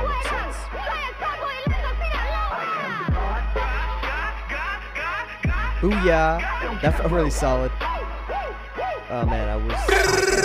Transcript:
the warm Booyah! That felt really solid. Oh man, I was